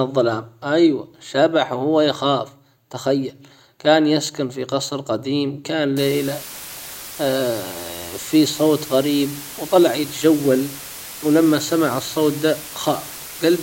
الظلام ايوة شبح وهو يخاف تخيل كان يسكن في قصر قديم كان ليلة في صوت غريب وطلع يتجول ولما سمع الصوت دا خاف جلبه